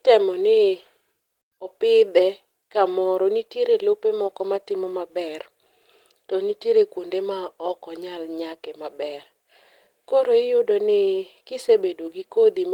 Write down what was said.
itemo ni opidhe kamoro, nitiere lope moko matimo maber, to nitiere kwonde ma ok onyal nyake maber. koro iyudoni kisebedo gi kodhi